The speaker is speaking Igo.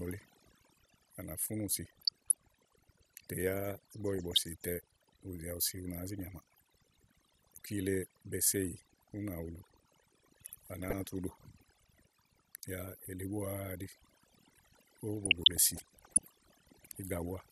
elí à nà fúnú si tè yáà ígbɔ ɔwɔ yì bɔ̀sì yi tɛ, ù zi awu si ù nàá zi nyàmàà kile be seyí, ú nà wulu à nàáa tu ɖo yá elí búáá ɛɖí ówó bògò be si íga wa